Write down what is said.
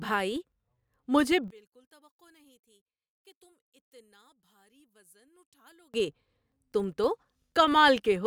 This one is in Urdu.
بھائی! مجھے بالکل توقع نہیں تھی کہ تم اتنا بھاری وزن اٹھا لو گے، تم تو کمال کے